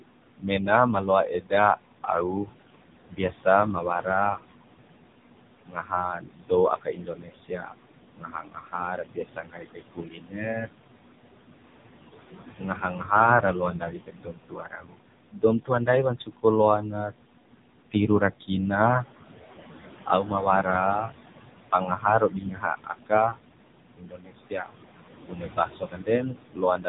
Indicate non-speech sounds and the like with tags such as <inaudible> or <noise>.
<hesitation> mena ma loa eda au biasa ma wara ngaha dou aka indonesia ngaha ngaha ra biasa nggahi kai kuliner ngaha ngaha ra loa ndawi kaib doum tua rau doum tua ndai wancu ku loa na tiru ra kina au ma wara pangaha ro dingaha aka indonesia bune baso kanden loa